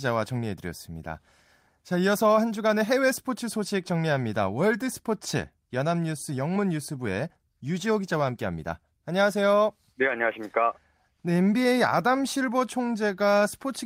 기자와 정리해드렸습니다. 자, 이어서 한 주간의 해외 스포츠 소식 정리합니다. 월드 스포츠 연합뉴스 영문뉴스부의 유지호 기자와 함께합니다. 안녕하세요. 네, 안녕하십니까. 네, NBA 아담 실버 총재가 스포츠계에서